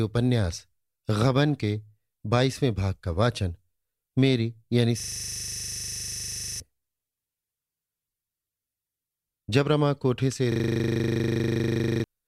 उपन्यास गबन के बाईसवें भाग का वाचन मेरी यानी जब रमा कोठे से